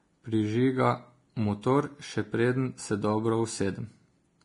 Prižiga motor, še preden se dobro usedem.